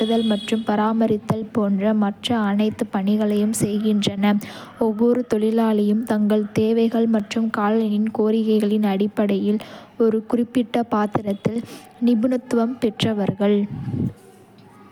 கட்டுதல் மற்றும் பராமரித்தல் போன்ற மற்ற அனைத்து பணிகளையும் செய்கின்றன, ஒவ்வொரு தொழிலாளியும் தங்கள் தேவைகள் மற்றும் காலனியின் கோரிக்கைகளின் அடிப்படையில் ஒரு குறிப்பிட்ட பாத்திரத்தில் நிபுணத்துவம் பெற்றவர்கள்.